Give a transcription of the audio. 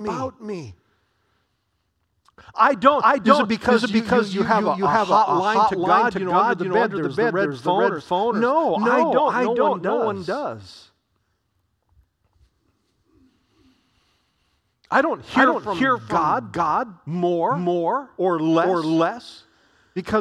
about me. I don't. Is it because you, you, you have a, a hot line to God, you know, under the bed there's the red phone? Or, no, I don't. No one does. I don't hear from God more or less